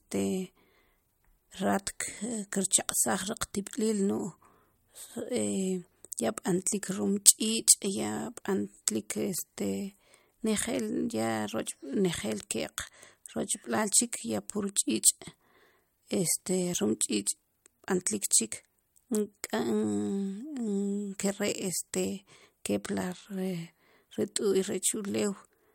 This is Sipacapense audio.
este raat kirchaq'saj ri qtib'liil nu'j ya b'antlik rum ch'iich ya b'antlik este nejel ya nejel ke'q rochb'laal chik ya pur ch'iich' este rum ch'iich' b'antlik chik nkare' este kepla ri t'u'y rech ulew